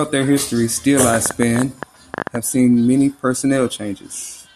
their history, Steeleye Span have seen many personnel changes.